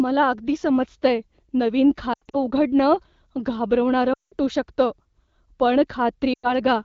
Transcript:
मला अगदी समजतंय. नवीन खातं उघडणं घाबरवणारं वाटू शकतं, पण खात्री बाळगा.